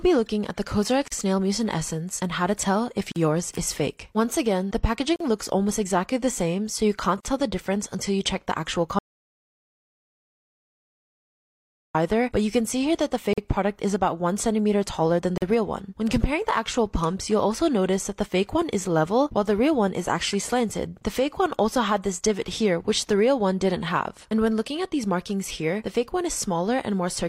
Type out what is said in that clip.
be looking at the COSRX snail mucin essence and how to tell if yours is fake. Once again, the packaging looks almost exactly the same, so you can't tell the difference until you check the actual either, but you can see here that the fake product is about 1 centimeter taller than the real one. When comparing the actual pumps, you'll also notice that the fake one is level, while the real one is actually slanted. The fake one also had this divot here, which the real one didn't have. And when looking at these markings here, the fake one is smaller and more